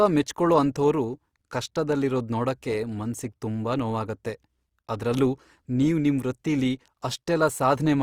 ಮೆಚ್ಕೊಳೋ ಅಂಥೋರು ಕಷ್ಟದಲ್ಲಿರೋದ್ ನೋಡಕ್ಕೆ ಮನ್ಸಿಗ್ ತುಂಬಾ ನೋವಾಗತ್ತೆ, ಅದ್ರಲ್ಲೂ ನೀವು ನಿಮ್ ವೃತ್ತಿಲಿ ಅಷ್ಟೆಲ್ಲ ಸಾಧ್ನೆ